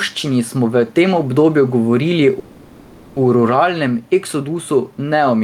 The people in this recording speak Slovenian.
smo v tem obdobju govorili o ruralnem eksodusu, ne o